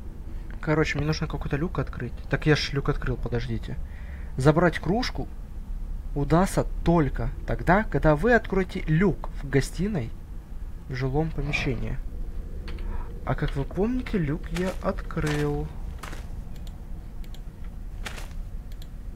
Короче, мне нужно какой-то люк открыть. Так я же люк открыл, подождите. Забрать кружку удастся только тогда, когда вы откроете люк в гостиной в жилом помещении. А как вы помните, люк я открыл.